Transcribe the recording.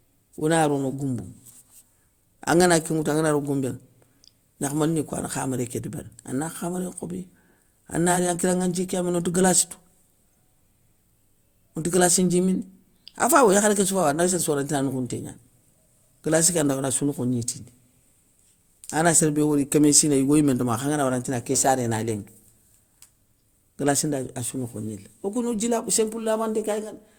ona rono o goumbounŋa, angana kén ŋwoutou angana ro goumbéŋa, gnakhmalni kouya ni khaméré ké débérini, ana khaméré nkhobiya, ana réy an nkiranŋa an ndji kéya mini onte glassi tou, onte glassi ndji mini, afay wo yakharé késsou fay wo anda séréssou wori antina noukhounté gnani, glassi kéya ndaga nassou nokho gnitindi, angana sér bé wori kémé siné yigo yimé nti makha kha anga na wori antina ké saréna lénki, glassi ndassou nokho gnila, okou no dji labe simplou labanté kéya yigana.